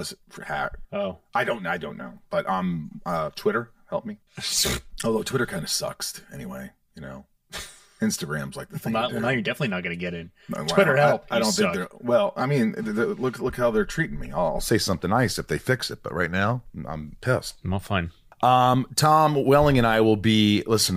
was hack. Oh, I don't. I don't know. But um, uh, Twitter help me. Although Twitter kind of sucks anyway. You know, Instagram's like the thing. Well, not, well now you're definitely not going to get in. Twitter I, help. I, I don't suck. think they're. Well, I mean, the, the, look look how they're treating me. I'll, I'll, say something nice if they fix it, but right now I'm pissed. I'm not fine. Um, Tom Welling and I will be, listen